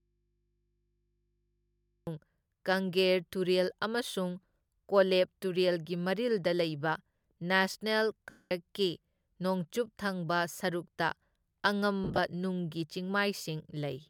ꯀꯪꯒꯦꯔ ꯇꯨꯔꯦꯜ ꯑꯃꯁꯨꯡ ꯀꯣꯂꯦꯕ ꯇꯨꯔꯦꯜꯒꯤ ꯃꯔꯤꯜꯗ ꯂꯩꯕ ꯅꯦꯁꯅꯦꯜ ꯀꯥꯔꯛꯀꯤ ꯅꯣꯡꯆꯨꯞ ꯊꯪꯕ ꯁꯔꯨꯛꯇ ꯑꯉꯝꯕ ꯅꯨꯡꯒꯤ ꯆꯤꯡꯃꯥꯏꯁꯤꯡ ꯂꯩ꯫